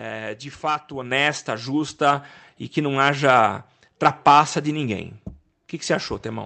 é, de fato honesta, justa e que não haja trapaça de ninguém. O que, que você achou, Temão?